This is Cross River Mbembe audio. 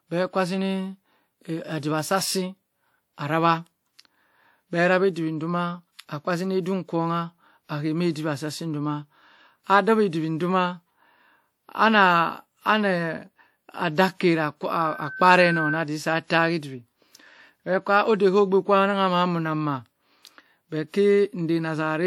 beh kwa zini adiwi asa si arawa beh rawa diwi duma akal zini edung korah akah hay mah ediwi asah si dumen aduwidiwi duma anah adah kerah akpereh onohna edah sah tawe diwi beh kwa ogbo obgbe kwa onong an ma beh ki nden azah